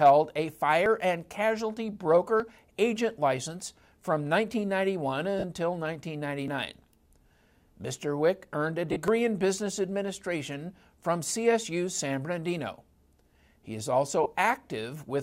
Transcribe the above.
held a fire and casualty broker agent license from 1991 until 1999. Mr. Wick earned a degree in business administration from CSU San Bernardino. He is also active with